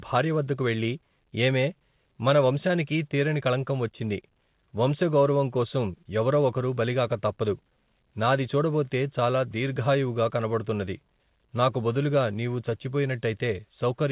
భార్యవద్దకు వెళ్ళి, ఏమే, మన వంశానికి తీరని కళంకం వచ్చింది. వంశగౌరవంకోసం ఎవరో ఒకరు బలిగాక తప్పదు. నాది చూడబోతే చాలా దీర్ఘాయువుగా కనబడుతున్నది. నాకు బదులుగా నీవు చచ్చిపోయినట్టయితే